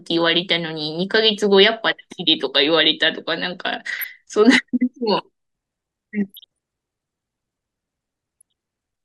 て言われたのに、2ヶ月後やっぱ好きでとか言われたとか、なんか、そんな話も、